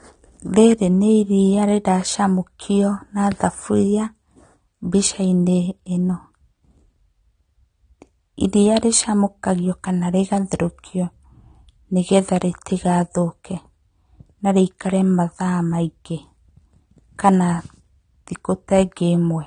Rĩrĩ nĩ iria riracamũkio na thaburia mbica-inĩ ĩno. Iria rĩcamũkagio kana rĩgatherũkio nĩgetha rĩtigathũke na rĩikare mathaa maingĩ kana thikũ ta ingĩ ĩmwe